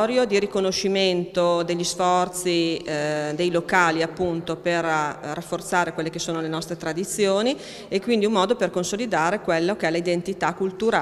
di riconoscimento degli sforzi eh, dei locali appunto per eh, rafforzare quelle che sono le nostre tradizioni e quindi un modo per consolidare quello che è l'identità culturale